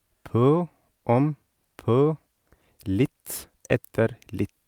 PØ OM PØ - litt etter litt.